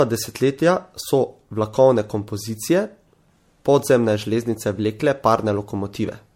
desetletja so vlakovne kompozicije podzemne železnice vlekle parne lokomotive.